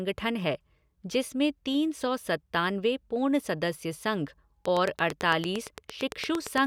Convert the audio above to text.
संगठन है, जिसमें तीन सौ सत्तानवे पूर्ण सदस्य संघ और अड़तालीस शिक्षु संघ